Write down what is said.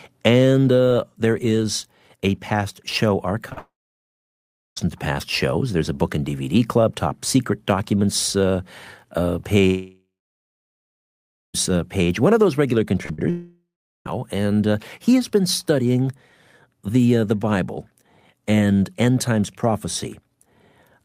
And uh, there is a past show archive listen to past shows. There's a book and DVD club, top secret documents uh, uh, page, page. One of those regular contributors now, and he has been studying the uh, the Bible and end times prophecy